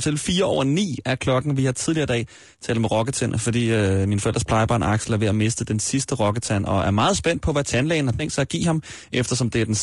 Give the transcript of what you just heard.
til. 4 over 9 er klokken. Vi har tidligere dag talt med rocketand, fordi øh, min forældres plejebarn Axel er ved at miste den sidste rocketand og er meget spændt på, hvad tandlægen har tænkt sig at give ham, eftersom det er den